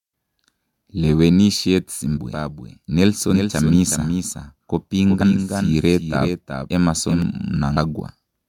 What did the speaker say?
Lewenisiet Zimbabwe:Nelson Chamisa kopingan siretab Emmerson Mnangagwa